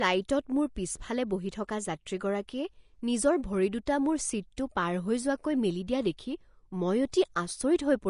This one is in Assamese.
ফ্লাইটত মোৰ পিছফালে বহি থকা যাত্ৰীগৰাকীয়ে নিজৰ ভৰি দুটা মোৰ ছীটটো পাৰ হৈ যোৱাকৈ মেলি দিয়া দেখি মই অতি আচৰিত হৈ